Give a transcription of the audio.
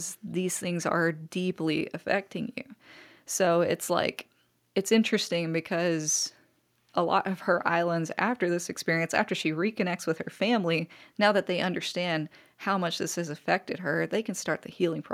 these things are deeply affecting you. So it's like, it's interesting because a lot of her islands after this experience, after she reconnects with her family, now that they understand how much this has affected her, they can start the healing